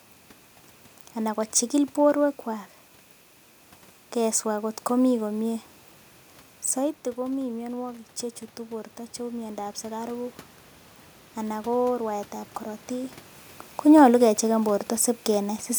ana kechigil borwek kwak keswaa kot komii komie soiti komii mionwogik chechutu borto cheu miondab sugaruk ana ko rwaetab korotik konyolu kechegen borto sikenai sisib